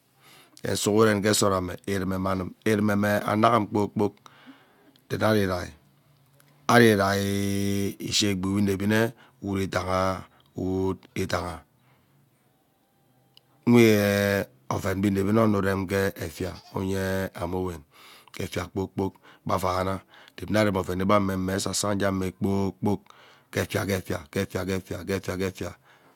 sughuiven ke sughwen ree mmanum ivume maiamum kpook kpok teetai ivei ari reiiun ishi egbi wen inevinaa uwut idaha uwot idaha uwoot idaha uweee oven ghe iuevi une ono urem ghee efia unyee omowen ke efia kpoor kpok kpa avahana nne arem oven egbamwe mme esasa kpoor kpok ke efia ghee efia ke efia ghee efia ke efia ghene efia.